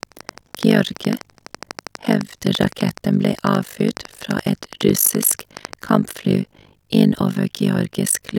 Georgia hevder raketten ble avfyrt fra et russisk kampfly inne over georgisk